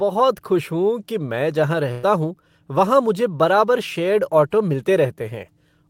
बहुत खुश हूँ कि मैं जहाँ रहता हूँ वहाँ मुझे बराबर शेयर्ड ऑटो मिलते रहते हैं